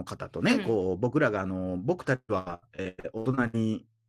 方とね、うん、こう、僕らがあの、僕たちは、えー、大人に